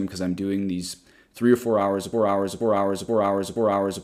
them because I'm doing these three or four hours of